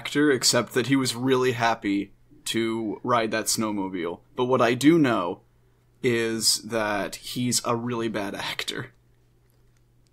actor except that he was really happy to ride that snowmobile. But what I do know is that he's a really bad actor.